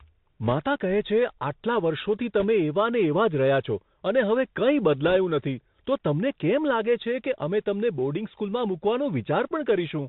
માતા કહે છે, આટલા વર્ષોથી તમે એવા ને એવા જ રહ્યા છો અને હવે કંઈ બદલાયું નથી, તો તમને કેમ લાગે છે કે અમે તમને બોર્ડિંગ સ્કૂલમાં મૂકવાનો વિચાર પણ કરીશું?